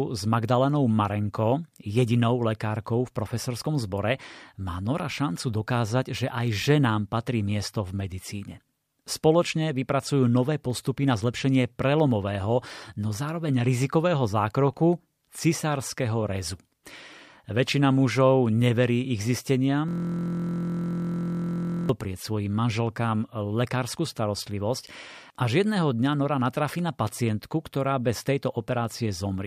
s Magdalenou Marenko, jedinou lekárkou v profesorskom zbore, má Nora šancu dokázať, že aj ženám patrí miesto v medicíne. Spoločne vypracujú nové postupy na zlepšenie prelomového, no zároveň rizikového zákroku cisárskeho rezu. Väčšina mužov neverí ich zisteniam odoprieť svojim manželkám lekárskú starostlivosť, až jedného dňa Nora natrafí na pacientku, ktorá bez tejto operácie zomrie.